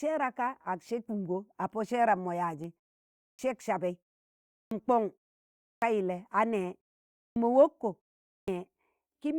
sẹẹra ka ak seb piigo a po seeram mọ yaazi sẹk sabi nam kon ka yile a nee mo wokko nee kimi